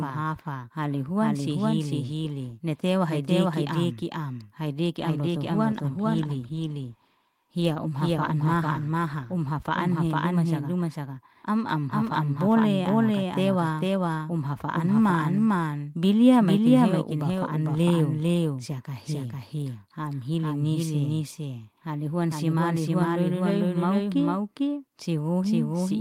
um hafa. Haley huan si hili ni tewa haidiki am, haidiki am lotu huan am hili, hia hom hafa'an maha um hafa'an he luman saka am- am hafa'an bole am haka tewa, um hafa'an man bilya maekenheo uba fa'an lew, sia hakahe am hili nese hali huan si maleni huan loy loy loy humauki si hohi si